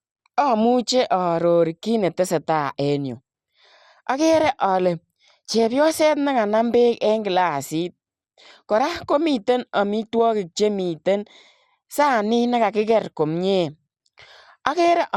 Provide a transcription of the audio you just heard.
Amuchei aaoror kiit ne tesetai en Yuu agere ale chepyoseet nekanam beek en glassiit kora komiteen amitwagiik chemiten saniit nekakiger komyei agere